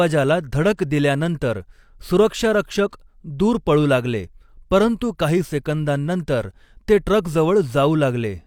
दरवाजाला धडक दिल्यानंतर सुरक्षारक्षक दूर पळू लागले, परंतु काही सेकंदांनंतर ते ट्रकजवळ जाऊ लागले.